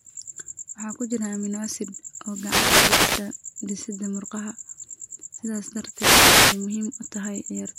Waxa ku jira amino acids oo gacan ka geysta dhisidda murqaha, sidaas darteedna waxay muhiim u tahay ciyaartoyda.